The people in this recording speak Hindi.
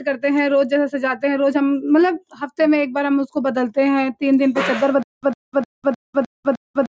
करते हैं रोज़ जैसा सजाते हैं रोज़ हम मतलब हफ्ते में एक बार हम उसको बदलते हैं तीन दिन पे चद्दर बनाई